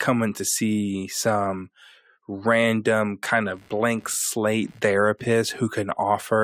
coming to see some random kind of blank slate therapist who can offer